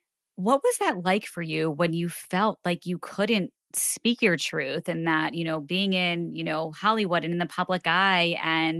what was that like for you when you felt like you couldn't speak your truth and that you know being in you know hollywood and in the public eye and